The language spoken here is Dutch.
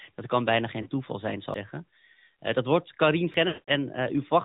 Dat kan bijna geen toeval zijn, zal zeggen. dat wordt Karin van Gennep en uh, u verwachtte